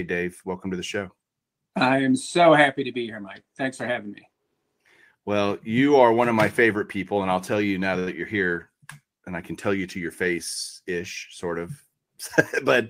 Dave, welcome to the show. I am so happy to be here, Mike. Thanks for having me. Well, you are one of my favorite people, and I'll tell you now that you're here, and I can tell you to your face ish, sort of. but